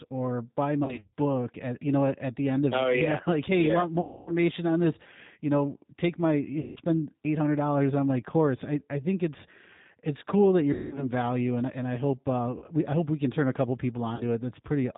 or buy my book at you know at, at the end of oh, it. You know, like, hey, yeah. you want more information on this? You know, take my you spend eight hundred dollars on my course. I I think it's it's cool that you're value, and and I hope uh, we I hope we can turn a couple people onto it. That's pretty